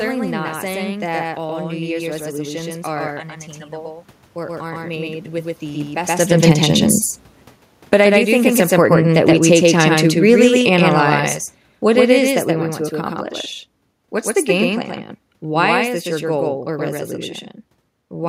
certainly not saying that all New Year's resolutions are unattainable or aren't made with the best of intentions. But I do think it's important that we take time to really analyze what it is that we want to accomplish. What's the game plan? Why is this your goal or resolution? Why